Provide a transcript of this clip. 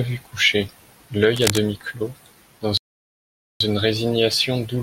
vu couché, l'œil a demi clos, dans une résignation